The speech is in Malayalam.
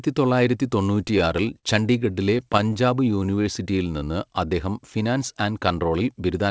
തൊള്ളായിരത്തി തൊണ്ണൂറ്റിയാറിൽ ചണ്ഡീഗഢിലെ പഞ്ചാബ് യൂണിവേഴ്സിറ്റിയിൽനിന്ന് അദ്ദേഹം ഫിനാൻസ് ആൻഡ് കൺട്രോളിൽ ബിരുദാനന്തര